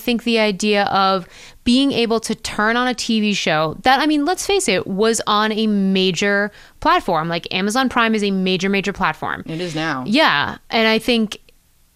think the idea of being able to turn on a TV show that, I mean, let's face it, was on a major platform. Like Amazon Prime is a major, major platform. It is now. Yeah. And I think,